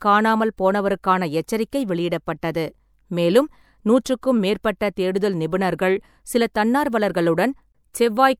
காணாமல் போனவருக்கான எச்சரிக்கை வெளியிடப்பட்டது. மேலும், நூற்றுக்கும் மேற்பட்ட தேடுதல் நிபுணர்கள், சில தன்னார்வலர்களுடன் செவ்வாய்